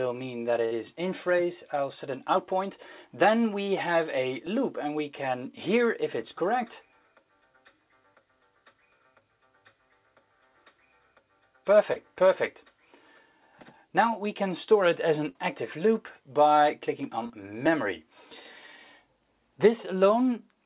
will mean that it is in phrase. I'll set an out point. Then we have a loop and we can hear if it's correct. Perfect, perfect. Now we can store it as an active loop by clicking on memory. This alone